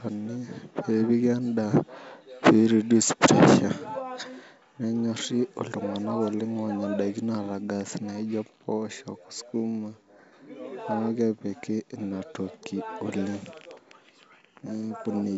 pepiki endaa pi reduce pressure [cs. Nenyorri iltung'anak oleng onyor idaiki naata gas, naijo mpoosho, sukuma, neeku kepiki inatoki oleng. Neeku